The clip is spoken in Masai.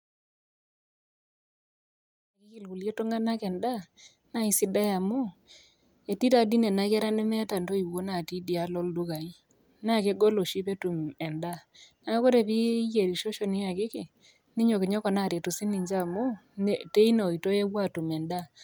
teneyierishosho tewueji nabo, niakiki ilkulie tung'ana endaa naa aisidai amuu, etii taadei Nena kera nemeeta intoiwo natii idialo oldukai, naa kegol oshi pee etum endaa. Neaku ore pee iyerishosho niakiki ninyokinyoko naa sii ninche amu teina oitoi epuo aatum endaa,